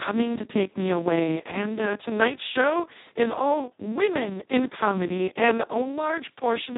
Coming to Take Me Away. And uh, tonight's show is all women in comedy. And a large portion